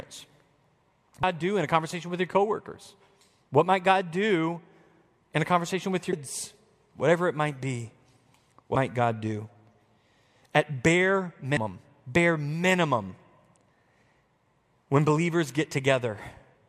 God do in a conversation with your coworkers? What might God do in a conversation with your kids? Whatever it might be, what might God do? At bare minimum, bare minimum, when believers get together,